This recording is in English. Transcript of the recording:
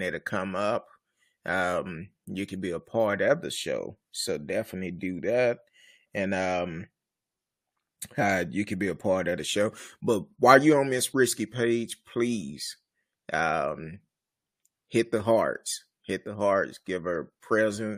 it'll come up. Um, you can be a part of the show. So definitely do that. And um, uh, you can be a part of the show. But while you're on Miss Risky page, please um, hit the hearts hit the hearts, give her presence,